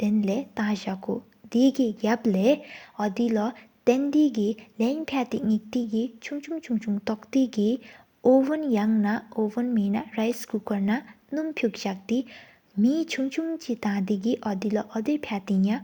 ཀརྨོ་སུམ་ཆུ་གི་ཐེན་ལེ་ཐང་ཟ་ཀོ། དེ་གི་དགབ་ལེ་ཨོ་དེ་ལོ་སྟེན་དེ་གི་ལམ་ཕ་ཡ་ཏེ། ཉེཀ་ཏེ་གི་ཆུང་ཆུང་ཇོ་སྟེ་ཀི་ཨོ་བེན་ཡང་ན། རི་ཀེ་སྐུཀོར་ན་ནུམ་ཕུཀ་ཏེ་ཟག་ཏེ། མེ་ཆུང་ཆུང་ཕྱི་ཐང་དེ། ཨོ་དེ་ལོ་ཨོ་དེ་ཕ་ཡ་ཏེ་ཡང་ཟོ་ཕྱུར།